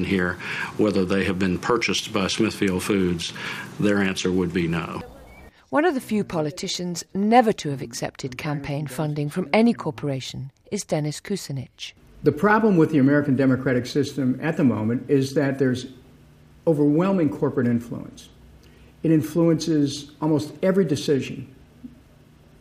here whether they have been purchased by Smithfield Foods, their answer would be no. One of the few politicians never to have accepted campaign funding from any corporation is Dennis Kucinich. The problem with the American democratic system at the moment is that there's overwhelming corporate influence. It influences almost every decision